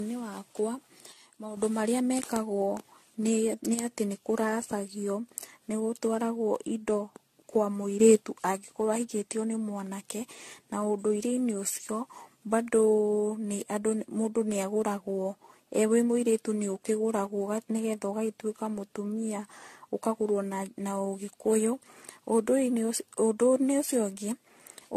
wakwa maũndũ marĩa mekagwo nĩ atĩ ni kũracagio, nĩ gũtwaragwo indo kwa mũirĩtu angĩkorwo ahikĩtio nĩ mwanake. Na ũndũire-inĩ ũcio bado mũndũ nĩ agũragwo, wĩ mũirĩtu nĩ ũkĩgũragwo nĩgetha ũgagĩtuĩka mũtumia, ũkagũrwo na ũgĩkũyũ. Ũndũ-inĩ ũcio ũngĩ,